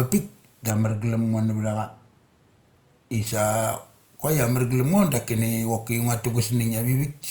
avapik da amarglum ngonat vthaca is a kuai ia amarrglum ngo dakini ngua tugusngun gusnung ia avivik sa